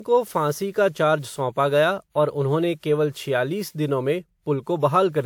को फाँसी का चार्ज सौंपा गया और उन्होंने केवल छियालीस दिनों में पुल को बहाल कर